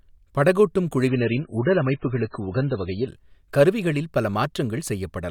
படகோட்டும் குழுவினரின் உடலமைப்புகளுக்கு உகந்த வகையில் கருவிகளில் பல மாற்றங்கள் செய்யப்படலாம்.